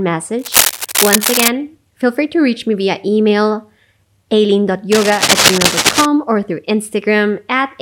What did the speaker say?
message. Once again, feel free to reach me via email, aileen.yoga at gmail.com, or through Instagram at